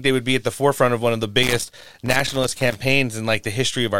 they would be at the forefront of one of the biggest nationalist campaigns in like the history of our